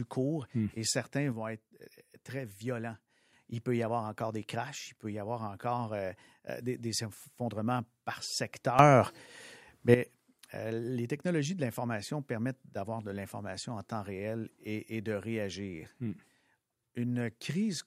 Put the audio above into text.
courts mm. et certains vont être euh, très violents. Il peut y avoir encore des crashs, il peut y avoir encore euh, euh, des, effondrements par secteur. Mais les technologies de l'information permettent d'avoir de l'information en temps réel et, de réagir. Mm. Une crise